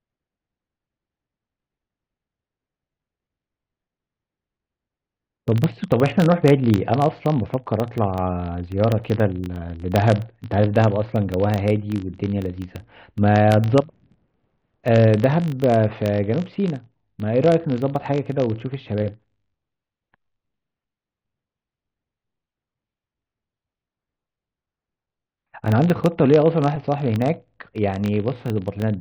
طب بص طب احنا نروح بعيد ليه انا اصلا بفكر اطلع زياره كده ل- لدهب انت عارف دهب اصلا جواها هادي والدنيا لذيذه ما تظبط آه، دهب آه، في جنوب سيناء ما ايه رايك نظبط حاجه كده وتشوف الشباب انا عندي خطه ليا اصلا واحد صاحبي هناك يعني بص هيظبط لنا